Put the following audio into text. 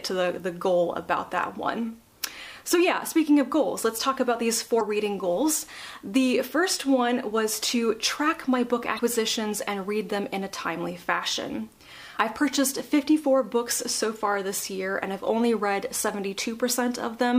to the, the goal about that one. So yeah, speaking of goals, let's talk about these four reading goals. The first one was to track my book acquisitions and read them in a timely fashion. I've purchased 54 books so far this year and I've only read 72% of them.